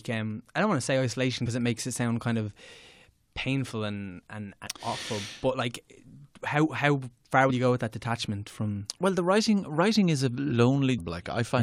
Um, I don't want to say isolation because it makes it sound kind of painful and and awful, but like how how far will you go with that detachment from? Well, the writing writing is a lonely Like I find